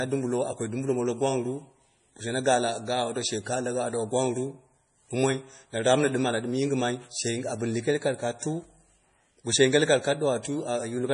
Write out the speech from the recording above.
dumbulo kwai bo dumbolo mondo gwangru? Bo she na ga la gaawi adda? She ga la gaawi addu'a, she da gwanra? Ɗumoi na raapni ɗɨm ana ɗim yimgimai she, ata ɗɨm yinge likalikattu? Bo yinge likalikat ɗo a tu yu